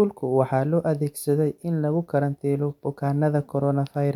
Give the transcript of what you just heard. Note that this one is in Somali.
waxaa loo adeegsaday in lagu karantiilo bukaanada coronavirus.